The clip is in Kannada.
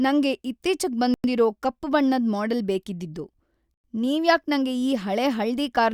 ನಂಗೆ ಇತ್ತೀಚಿಗ್‌ ಬಂದಿರೋ ಕಪ್ಪು ಬಣ್ಣದ್‌ ಮಾಡೆಲ್ ಬೇಕಿದ್ದಿದ್ದು. ನೀವ್ಯಾಕ್‌ ನಂಗೆ ಈ ಹಳೇ ಹಳದಿ ಕಾರ್‌ನ